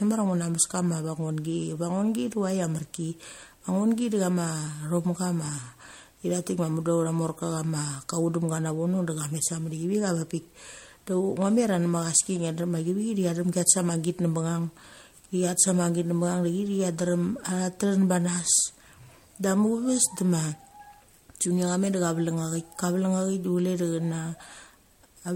mamar cha ungia mes kama vanungi, vanungi da choi a mamar ki. Vanungi da cha ma thomga ma, thi cha tik ma mudu atha morka chama ka utdem da na vono de cha met sa mek chivi cha a vak pik. Da ngomer cha ngma chaski ngia drem cha chi vichi de cha drem cha tes ama git nebang da thi de cha drem atethin bechanes. Dek muchaves de ma junior cha met da cha vlung aik. Kavlung aik de chule de chena a